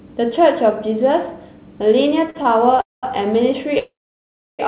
The Church of Jesus Millenia Tower and Ministry